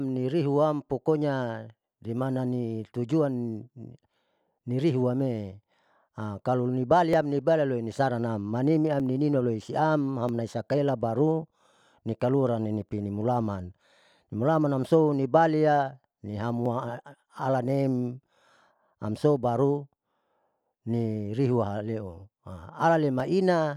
nirihuam pokonya rimanani tujuan nirihuame kalo nibaliam nibala loi nisaramnam manimi amnininu loi siam amloisakaela baru nikaluara nipinimulaman, mulaman amso nibarang alia niamuaan alannem amso baru nirihua aleu alale maina